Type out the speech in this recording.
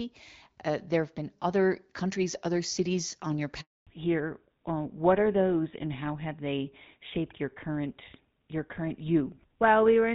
Uh, there have been other countries, other cities on your path here. Uh, what are those, and how have they shaped your current your current you? Well, we were in